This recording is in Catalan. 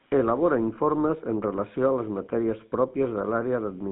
Elabora informes en relació a les matèries pròpies de l'àrea